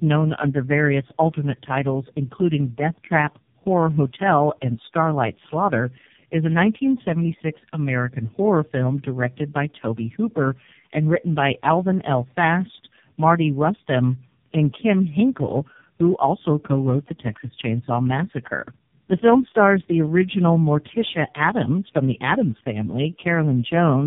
known under various alternate titles including Death Trap, Horror Hotel, and Starlight Slaughter, is a 1976 American horror film directed by Tobe Hooper and written by Alvin L. Fast, Mardi Rustam, and Kim Henkel, who also co wrote The Texas Chainsaw Massacre. The film stars the original Morticia Addams from the Addams family, Carolyn Jones